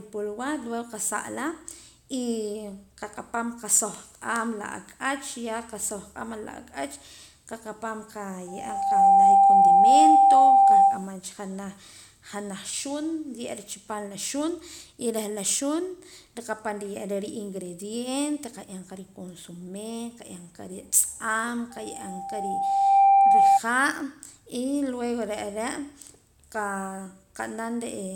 ripulwa luego qasalaa y qakapaam qasoojq'aam la ak'ach qakapaam qaye'eem janaj ricondimento qak'amancha janaj xun niruye'ra chi paam la xun y reh la xun rikapaam riye'ra ringredientes qaye'em qa riconsome qaye'em qa ratz'aam qaye'em qa riha' y luego reh re' qanaam